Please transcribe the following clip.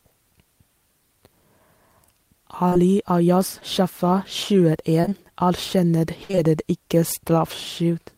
Ali Ayaz Shafa (21) erkjenner heller ikke straffskyld.